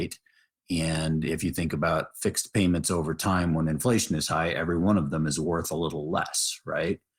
and if you think about fixed payments over time when inflation is high, every one of them is worth a little less, right?